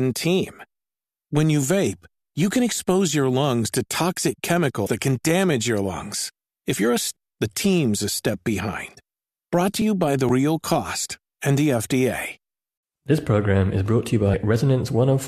in Team. When you vape, you can expose your lungs to toxic chemicals that can damage your lungs. If you're a step the team's a step behind. Brought to you by The Real Cost and the FDA. This program is brought to you by Resonance 104.4